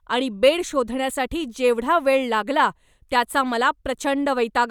आणि बेड शोधण्यासाठी जेवढा वेळ लागला त्याचा मला प्रचंड वैताग